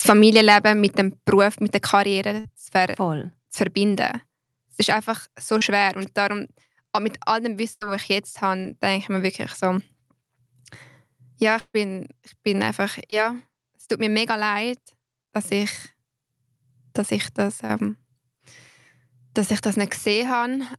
Familienleben mit dem Beruf, mit der Karriere zu, ver Voll. zu verbinden. Es ist einfach so schwer und darum Ah, mit all dem Wissen, wo ich jetzt habe, denke ich mir wirklich so, ja, ich bin, ich bin einfach, ja, es tut mir mega leid, dass ich, dass ich das, ähm, dass ich das nicht gesehen habe,